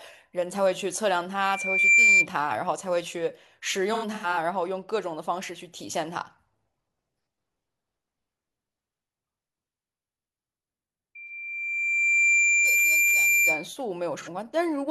人才会去测量它，才会去定义它，然后才会去使用它，然后用各种的方式去体现它。对，是跟自然的元素没有什么关但是如果